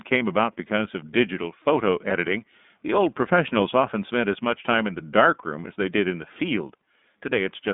came about because of digital photo editing. The old professionals often spent as much time in the darkroom as they did in the field. Today it's just